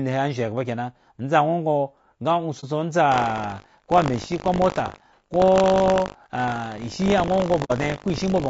he anzho eghba kenan ndza ngongo nga nwo suso ndzaa ko machine ko amota koo ishi ngogo odne ko ishi mbo ba